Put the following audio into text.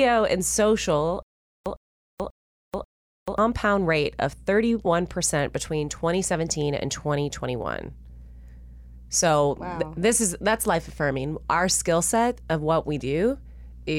and social, compound rate of 31% between 2017 and 2021. So, wow. th- this is that's life affirming. Our skill set of what we do